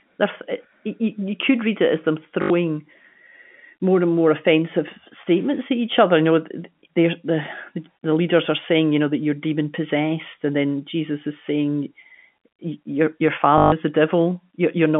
there's, eh, you, you could read it as them throwing more and more offensive statements at each other. You know, the, the, the leaders are saying, you know, that you're demon possessed, and then Jesus is saying, your your father is the devil. You're, you're not